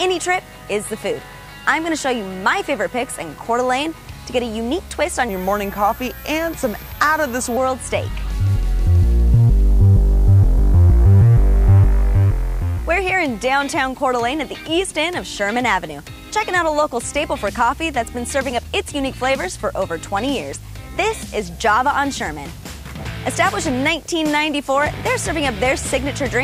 any trip is the food. I'm gonna show you my favorite picks in Coeur d'Alene to get a unique twist on your morning coffee and some out of this world steak. We're here in downtown Coeur d'Alene at the east end of Sherman Avenue, checking out a local staple for coffee that's been serving up its unique flavors for over 20 years. This is Java on Sherman, Established in 1994, they're serving up their signature drinks